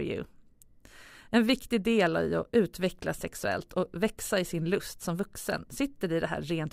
you. En viktig del i att utvecklas sexuellt och växa i sin lust som vuxen sitter i det här rent